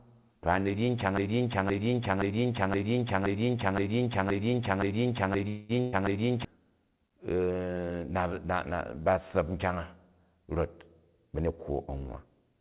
to a ni ryi nkyang ba ssap nkyang a rot ba̱nekwo an nwwa